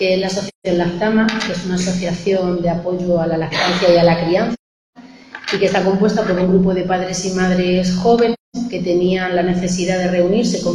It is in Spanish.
que es la Asociación Lactama, que es una asociación de apoyo a la lactancia y a la crianza, y que está compuesta por un grupo de padres y madres jóvenes que tenían la necesidad de reunirse,